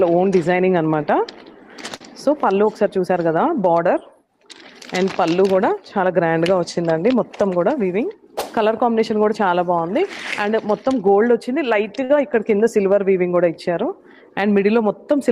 own designing అనమాట so పళ్ళు ఒకసారి చూసారు కదా బార్డర్ అండ్ పళ్ళు కూడా చాలా గ్రాండ్గా వచ్చిందండి మొత్తం కూడా వీవింగ్ కలర్ కాంబినేషన్ కూడా చాలా బాగుంది అండ్ మొత్తం గోల్డ్ వచ్చింది లైట్గా ఇక్కడ కింద సిల్వర్ వీవింగ్ కూడా ఇచ్చారు అండ్ మిడిల్లో మొత్తం